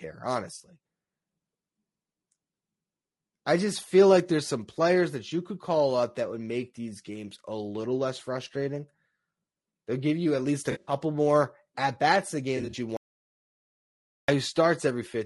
care, honestly. I just feel like there's some players that you could call up that would make these games a little less frustrating. They'll give you at least a couple more at bats the game that you want who starts every fifth